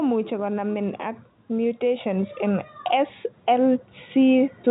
Komuche konamin ag mutations en SLC26A2